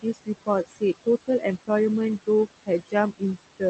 this report said total employment growth had jumped in the